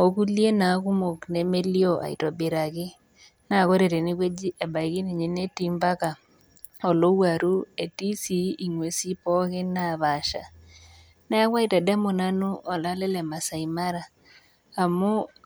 okulie naa kumok nemelio aitobiraki. Naa wore tenewuoji ebaiki ninye netii ambaka olowuaru, etii sii inguesin pookin naapaasha. Neeku aitadamu nanu olale le maasai Mara amu